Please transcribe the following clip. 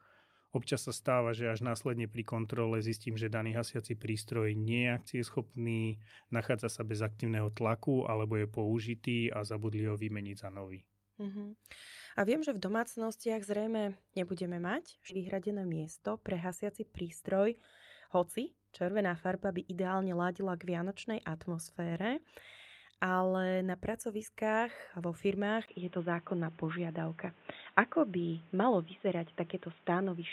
Občas sa stáva, že až následne pri kontrole zistím, že daný hasiaci prístroj nie je akcieschopný, nachádza sa bez aktívneho tlaku alebo je použitý a zabudli ho vymeniť za nový. Uh-huh. A viem, že v domácnostiach zrejme nebudeme mať vyhradené miesto pre hasiaci prístroj, hoci červená farba by ideálne ladila k vianočnej atmosfére ale na pracoviskách vo firmách je to zákonná požiadavka. Ako by malo vyzerať takéto stanovište,